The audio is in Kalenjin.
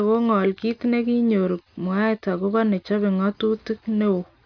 ko'ngol kit nekinyor mwaet okobo nechope ngotutik neo